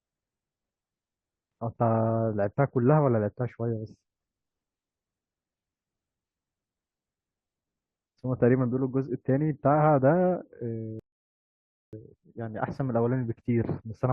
اه، انت لعبتها كلها ولا لعبتها شوية بس بس هما تقريبا بيقولوا الجزء التاني بتاعها ده آه، يعني أحسن من الأولاني بكتير بس أنا